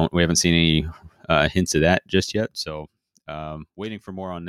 we haven't seen any uh, hints of that just yet. So um, waiting for more on